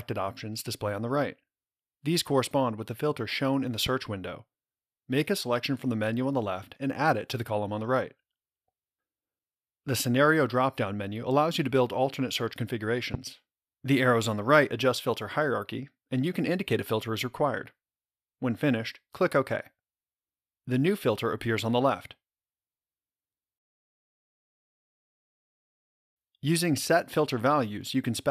options display on the right. These correspond with the filter shown in the search window. Make a selection from the menu on the left and add it to the column on the right. The Scenario drop down menu allows you to build alternate search configurations. The arrows on the right adjust filter hierarchy, and you can indicate a filter is required. When finished, click OK. The new filter appears on the left. Using set filter values, you can